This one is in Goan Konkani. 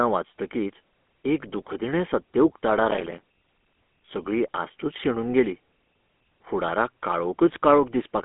वाचतकीच एक दूखदिणें सत्य उक्ताडार आयलें, सगळी आस्तूच शेणून गेली, फुडाराक काळोकच काळोक दिसपाक